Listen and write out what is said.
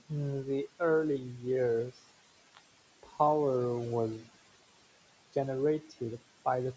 In the early years, power was generated by the